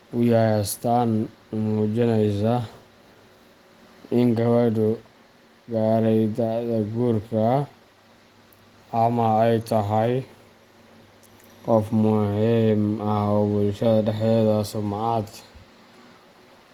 uu yahay astaan muujinaysa in gabadhu gaaray da’da guurka ama ay tahay qof muhiim ah oo bulshada dhexdeeda